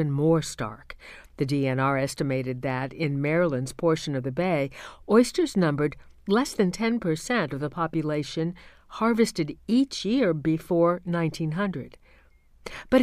more stark. The DNR estimated that in Maryland's portion of the bay, oysters numbered less than 10% of the population harvested each year before 1900. But